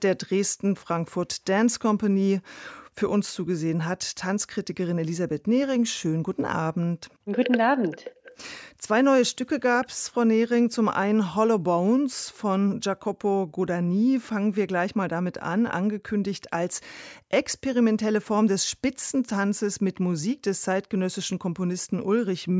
der Dresden Frankfurt Dance Company für uns zugesehen hat. Tanzkritikerin Elisabeth Nehring, schönen guten Abend. Guten Abend. Zwei neue Stücke gab es, Frau Nehring. Zum einen Hollow Bones von Jacopo Godani. Fangen wir gleich mal damit an. Angekündigt als experimentelle Form des Spitzentanzes mit Musik des zeitgenössischen Komponisten Ulrich